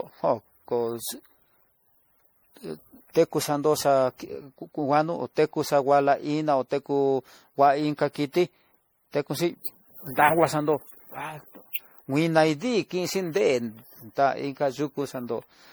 jó ko tekuxando xa ki kuano, teku xanguala iná teku ngua inka kiti, teku xi nguala xando, ¡pas! Nguinaidii kixhin ndé ta inka yukú xandó